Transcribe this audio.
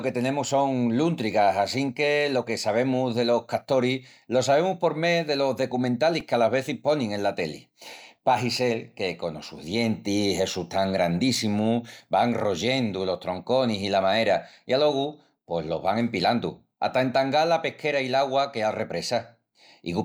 que tenemus son lúntrigas assinque lo que sabemus delos castoris lo sabemus por mé delos decumentalis que alas vezis ponin ena teli. Pahi sel que conos sus dientis essus tan grandíssimus van royendu los tronconis i la maera i alogu pos los van empilandu hata entangal la pesquera i l'augua queal represa. Igu